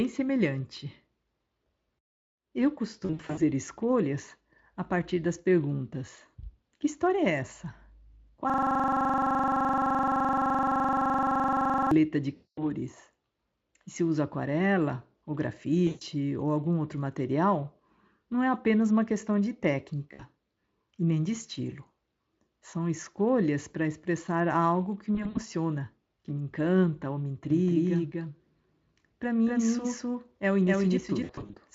semelhante. Eu costumo fazer escolhas a partir das perguntas: Que história é essa? Quais paleta de cores? E se usa aquarela, ou grafite, ou algum outro material, não é apenas uma questão de técnica e nem de estilo. São escolhas para expressar algo que me emociona, que me encanta ou me intriga. Para mim, isso é o início de tudo,